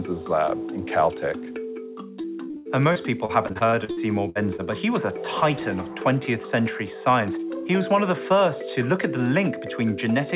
Benzer's lab in Caltech. And most people haven't heard of Seymour Benzer, but he was a titan of 20th century science. He was one of the first to look at the link between genetics